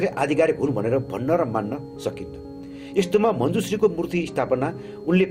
आधिकारिक हुन् भनेर भन्न र मान्न सकिन्न यस्तोमा मञ्जुश्रीको मूर्ति स्थापना उनले